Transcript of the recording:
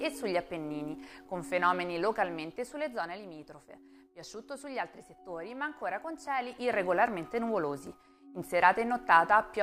e sugli Appennini, con fenomeni localmente sulle zone limitrofe. Più asciutto sugli altri settori, ma ancora con cieli irregolarmente nuvolosi. In serata e nottata